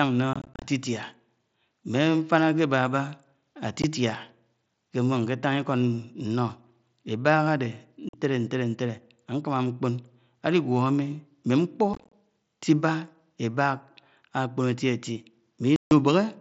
ṉnọ́ átitiá mme nfina ake baba, átitia ké eḇák áde ṉtélé, ṇtélé, ntélé nkámá nkp̄o̱n al̄igw̄o̱ mi̱ mm̱é nkp̄ọ tibá ebák ákpo̱n eti-eti, mm̱e núbéhè